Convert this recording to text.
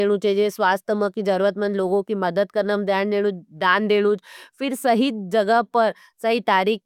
देनु चाहिए, स्वास्थ में जरुरतमन्द लोगों की मदद करने के लिए दान देनु। फिर सही जगह पर सही तारीख